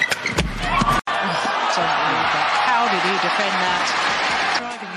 How did he defend that? Driving